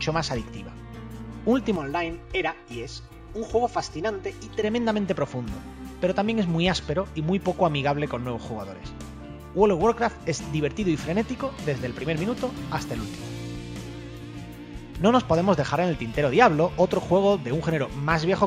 más adictiva. Ultimo Online era, y es, un juego fascinante y tremendamente profundo, pero también es muy áspero y muy poco amigable con nuevos jugadores. World of Warcraft es divertido y frenético desde el primer minuto hasta el último. No nos podemos dejar en el tintero Diablo, otro juego de un género más viejo